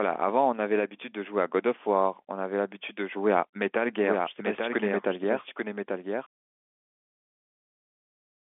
voilà, avant, on avait l'habitude de jouer à God of War. On avait l'habitude de jouer à Metal Gear. Je sais pas si tu connais Metal Gear.